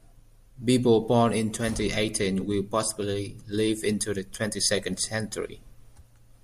People born in twenty-eighteen will possibly live into the twenty-second century.